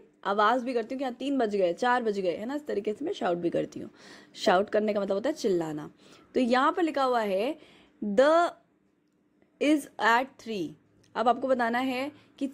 आवाज़ भी करती हूँ कि हाँ तीन बज गए चार बज गए है ना इस तरीके से मैं शाउट भी करती हूँ शाउट करने का मतलब होता है चिल्लाना तो यहाँ पर लिखा हुआ है द इज़ एट थ्री अब आपको बताना है कि